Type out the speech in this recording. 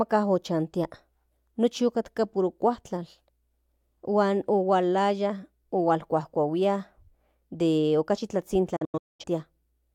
amaka ochantia nochi otkatka puro cuaktlan huan ohualaya ohualkuajkuahuia den okachi tlazhintla ochantia.